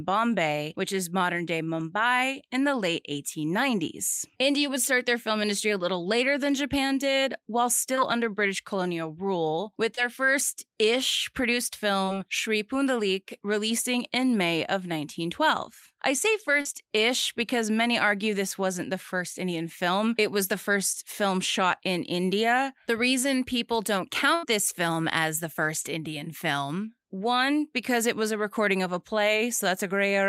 Bombay, which is modern day Mumbai, in the late 1890s. India would start their film industry a little later than Japan did, while still under British colonial rule, with their first ish produced film Shri Pundalik, releasing in May of 1912. I say first ish because many argue this wasn't the first Indian film. It was the first film shot in India. The reason people don't count this film as the first Indian film one, because it was a recording of a play, so that's a gray